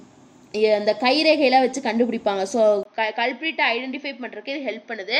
அந்த கைரேகையெல்லாம் வச்சு கண்டுபிடிப்பாங்க ஸோ க கல்பிரிட்டை ஐடென்டிஃபை பண்ணுறதுக்கு இது ஹெல்ப் பண்ணுது